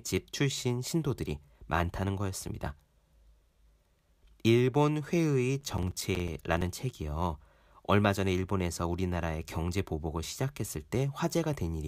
집 출신 신도들이 많다는 거였습니다. 일본 회의 정체라는 책이요. 얼마 전에 일본에서 우리나라의 경제 보복을 시작했을 때 화제가 된 일이